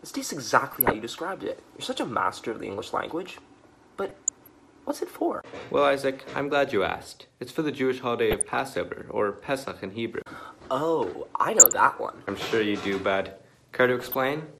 this tastes exactly how you described it. You're such a master of the English language. But what's it for? Well, Isaac, I'm glad you asked. It's for the Jewish holiday of Passover, or Pesach in Hebrew. Oh, I know that one. I'm sure you do, bud. Care to explain?